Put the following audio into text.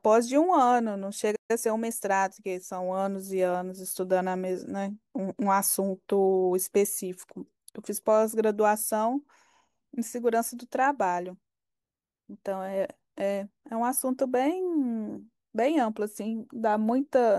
após de um ano, não chega a ser um mestrado, que são anos e anos estudando a mes... né, um, um assunto específico. Eu fiz pós-graduação em segurança do trabalho. Então, é, é, é um assunto bem, bem amplo, assim, dá muita,